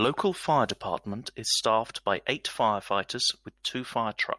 local Fire Department is staffed by eight fire fighters with two fire trucks.